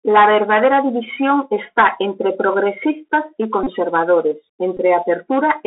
La verdadera división está entre progresistas y conservadores, entre apertura e